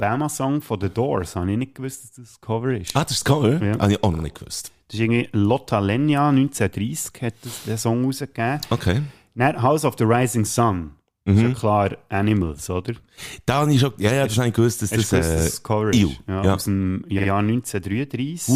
Alabama-Song von The Doors, habe ich nicht gewusst, dass das Cover ist. Ah, das ist Cover? Ja. Habe ich auch nicht gewusst. Das ist irgendwie Lotta Lenya, 1930 hat das, den Song rausgegeben. Okay. Dann House of the Rising Sun. Mhm. Ist ja mhm. klar Animals, oder? Da habe ich schon, ja, ja, das habe ich gewusst, dass das, äh, das Cover ist. Ja, ja. Aus dem Jahr 1933.